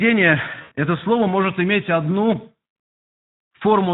Проведение – это слово может иметь одну форму